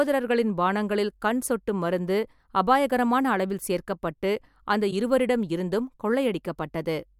சகோதரர்களின் பானங்களில் கண் சொட்டு மருந்து அபாயகரமான அளவில் சேர்க்கப்பட்டு அந்த இருவரிடம் இருந்தும் கொள்ளையடிக்கப்பட்டது.